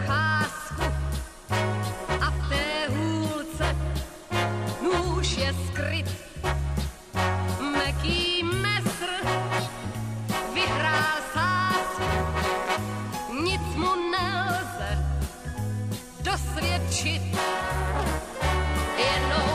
procházku a v té hůlce nůž je skryt. Meký mestr vyhrál sázku, nic mu nelze dosvědčit.